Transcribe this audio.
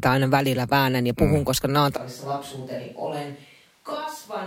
aina välillä väännän ja puhun, mm. koska Naantalissa lapsuuteni olen kasvanut,